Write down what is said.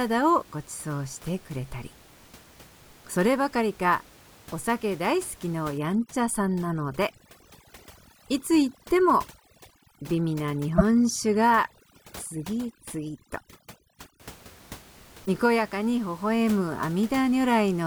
ラダをご馳走してくれたりそればかりかお酒大好きのやんちゃさんなのでいつ行っても美味な日本酒が次々とにこやかに微笑む阿弥陀如来の